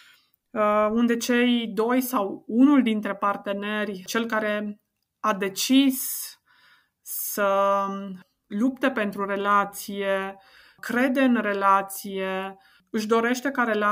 uh, unde cei doi sau unul dintre parteneri, cel care a decis să lupte pentru relație, crede în relație, își dorește ca